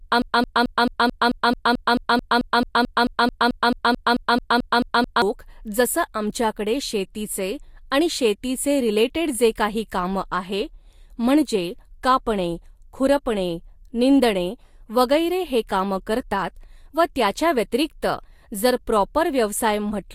लोक जसं आमच्याकडे शेतीचे आणि शेतीचे रिलेटेड जे काही कामं आहे, म्हणजे कापणे खुरपणे निंदणे वगैरे हे कामं करतात व त्याच्या व्यतिरिक्त जर प्रॉपर व्यवसाय म्हटलं